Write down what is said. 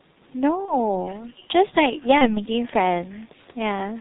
no just like ya making friends ya